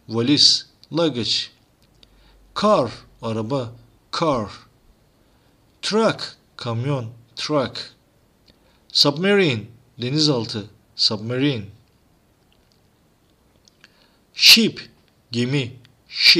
valiz, luggage, Car araba, car. Truck kamyon, truck. Submarine denizaltı, submarine. Ship gemi, ship.